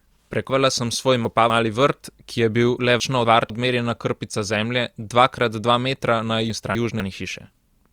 Prekopavala sem svoj mali vrt, ki je bil le varčno odmerjena krpica zemlje, dva krat dva metra, na južni strani hiše.